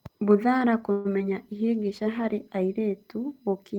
Mbuthara Kũmenya Ihĩngĩca harĩ Airĩtu' Gũkinyĩra